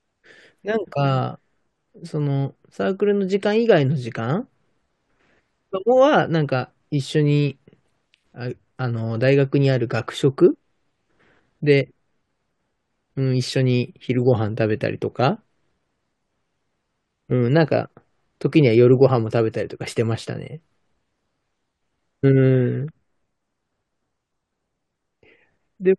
なんか、その、サークルの時間以外の時間は、なんか、一緒に、あ、あの、大学にある学食で、うん、一緒に昼ご飯食べたりとか、うん、なんか、時には夜ご飯も食べたりとかしてましたね。うん。で